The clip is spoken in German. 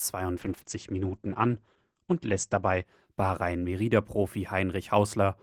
52 Minuten an und lässt dabei Bahrain-Merida-Profi Heinrich Hausler